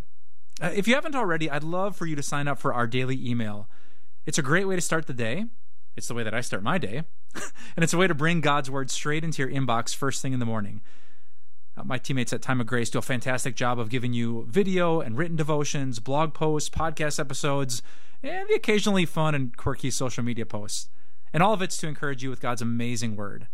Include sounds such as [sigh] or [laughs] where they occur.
Uh, if you haven't already, I'd love for you to sign up for our daily email. It's a great way to start the day. It's the way that I start my day. [laughs] and it's a way to bring God's word straight into your inbox first thing in the morning. Uh, my teammates at Time of Grace do a fantastic job of giving you video and written devotions, blog posts, podcast episodes, and the occasionally fun and quirky social media posts. And all of it's to encourage you with God's amazing word.